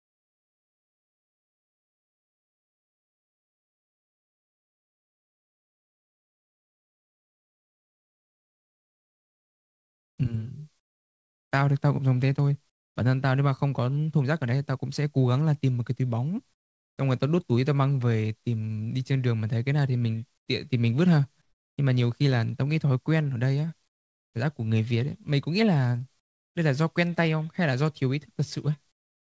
ừ. tao thì tao cũng dùng thế thôi bản thân tao nếu mà không có thùng rác ở đây tao cũng sẽ cố gắng là tìm một cái túi bóng xong rồi tao đút túi tao mang về tìm đi trên đường mà thấy cái nào thì mình tiện thì mình vứt ha nhưng mà nhiều khi là tao nghĩ thói quen ở đây á cảm giác của người Việt ấy mày có nghĩ là đây là do quen tay không hay là do thiếu ý thức thật sự ấy